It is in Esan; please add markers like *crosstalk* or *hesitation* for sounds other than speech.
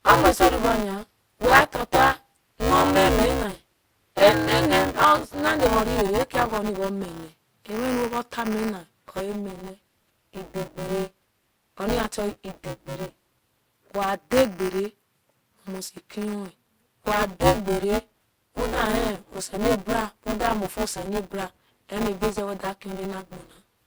Omosoreuoni wetitanominia *hesitation* oseyanaorere akiaraomile amaliuwevota mihiomile idagere oniatioidagere we dagere wemostikhi wedagere udahioselebua udamofioselebua emibezewede shleragn